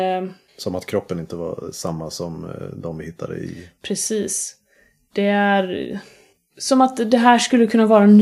Eh, som att kroppen inte var samma som eh, de vi hittade i... Precis. Det är som att det här skulle kunna vara en